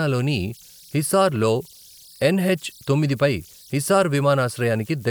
హర్యానాలోని హిసార్ లో ఎన్ఎచ్ తొమ్మిది పై హిసార్ విమానాశ్రయానికి